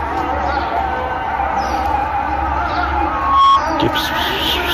Типс.